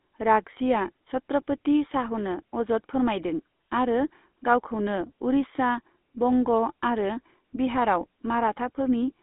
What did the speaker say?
राघजिया छत्रपति शाहुनो अजद फोरमायदों, आरो गावखौनो उड़िशा, बंग आरो बिहारआव माराथाफोरनि